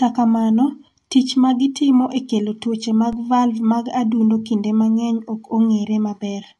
kamano, tich ma gitimo e kelo tuoche mag valv mag adundo kinde mang�eny ok ong�ere maber.